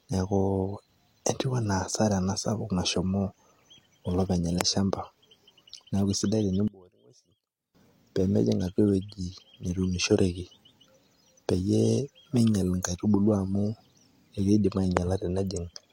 Neeku etiu enaa asara ena sapuk nashomo olopeny ele shamba. Neeku kesidai teniboori ng'uesin, pemejing' ake ewueji neunishoreki, peyie minyal inkaitubulu amu ekeidim ainyala tenejing'